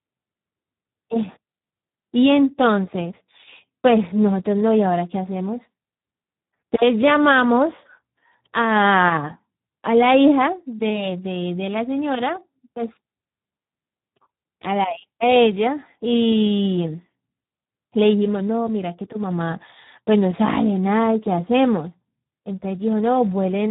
Y entonces, pues nosotros no, ¿y ahora qué hacemos? Entonces llamamos a, a la hija de, de, de la señora, pues a la hija de ella, Le dijimos, no, mira que tu mamá pues no sale nada, ¿y ¿qué hacemos? Entonces dijo, no, vuelen